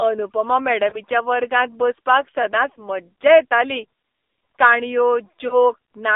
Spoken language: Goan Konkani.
अनुपमा मॅडमीच्या वर्गांत बसपाक सदांच मज्जा येताली. काणयो, जोक,